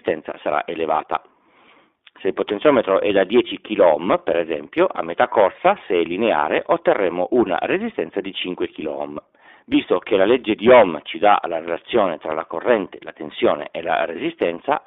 resistenza sarà elevata. Se il potenziometro è da 10 kOhm, per esempio, a metà corsa, se è lineare, otterremo una resistenza di 5 kOhm. Visto che la legge di Ohm ci dà la relazione tra la corrente, la tensione e la resistenza,